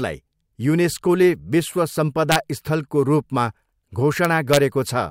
युनेस्कोले विश्व सम्पदा स्थलको रूपमा घोषणा गरेको छ।